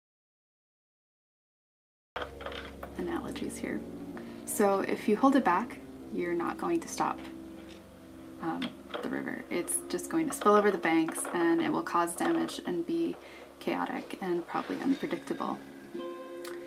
into analogies here. So if you hold it back, you're not going to stop um, the river. It's just going to spill over the banks and it will cause damage and be chaotic and probably unpredictable.